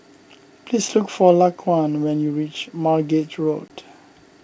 please look for Laquan when you reach Margate Road